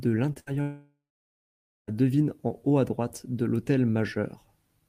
De l'intérieur devine en haut à droite de l'autel majeur.